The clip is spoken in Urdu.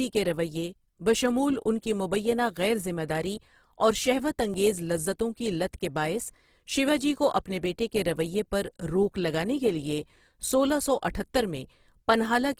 کے رویے، بشمول ان کی مبینہ غیر ذمہ داری اور شہوت انگیز لذتوں کی لت کے باعث شیواجی کو اپنے بیٹے کے رویے پر روک لگانے کے لیے سولہ سو اٹھتر میں پنہالہ